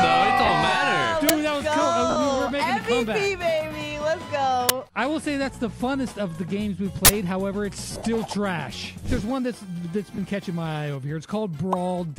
yeah. one, though. It don't matter. Dude, Let's that was go. cool. Uh, we were making MVP, a comeback. Baby. I will say that's the funnest of the games we played. However, it's still trash. There's one that's that's been catching my eye over here. It's called Brawl